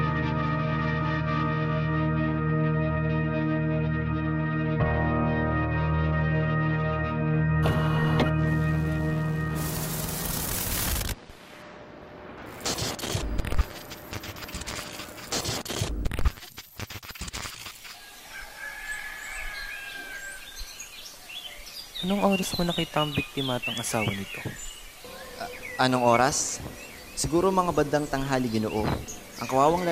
Anong oras mo nakita ang biktima at ang asawa nito? Anong oras? Siguro mga bandang tanghali ginoo. Ang kawawang